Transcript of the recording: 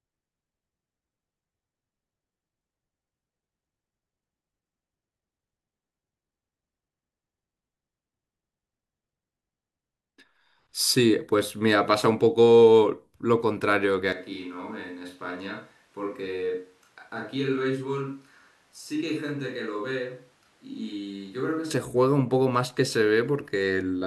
Sí, pues mira, pasa un poco lo contrario que aquí, ¿no? En España, porque aquí el béisbol sí que hay gente que lo ve y yo creo que se juega un poco más que se ve porque la